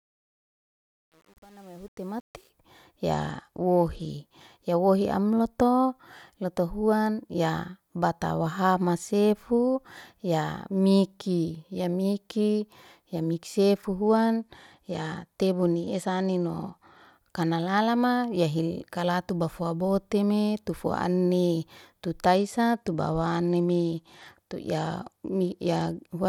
kelema ya holoy ufana mai hute matik ya wohi, ya wohi amloto ya lotu huan ya bta wahama sefu ya miki ya miki sefhu huan ya tebuni esa aninno kana lalama ya hil kala tu bafua boteme tu ani tu taisa tu bawani nime tuy.